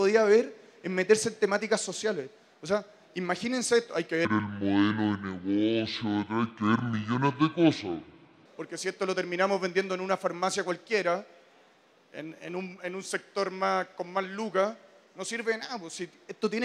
podía haber en meterse en temáticas sociales. O sea, imagínense esto, hay que ver el modelo de negocio, hay que ver millones de cosas, porque si esto lo terminamos vendiendo en una farmacia cualquiera, en, un, sector más, con más lucas, no sirve de nada. Pues, si esto tiene